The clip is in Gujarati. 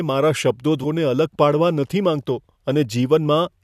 મારા શબ્દો લોકોને અલગ પાડવા નથી માગતો અને જીવનમાં